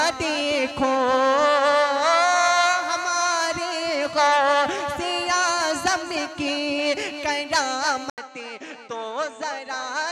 देखो हमारे को से जम की करामती तो जरा